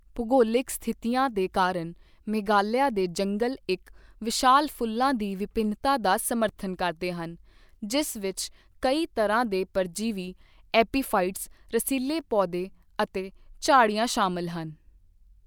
ਭੂਗੋਲਿਕ ਸਥਿਤੀਆਂ ਦੇ ਕਾਰਨ, ਮੇਘਾਲਿਆ ਦੇ ਜੰਗਲ ਇੱਕ ਵਿਸ਼ਾਲ ਫੁੱਲਾਂ ਦੀ ਵਿਭਿੰਨਤਾ ਦਾ ਸਮਰਥਨ ਕਰਦੇ ਹਨ, ਜਿਸ ਵਿੱਚ ਕਈ ਤਰ੍ਹਾਂ ਦੇ ਪਰਜੀਵੀ, ਐਪੀਫਾਈਟਸ, ਰਸੀਲੇ ਪੌਦੇ ਅਤੇ ਝਾੜੀਆਂ ਸ਼ਾਮਲ ਹਨ।